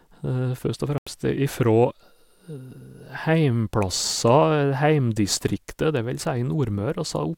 Først og fremst ifra heimplasser, heimdistriktet, det vil si Nordmøre, oss har